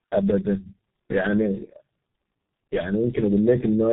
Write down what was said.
ابدا يعني يعني ممكن اقول لك انه